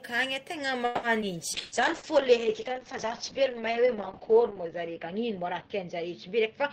akagny tegna magnintsy za fogna le eke tagny za fo tsy be le mahay oe akory mo zareo akagny ino mo raha tia njare ekeko fa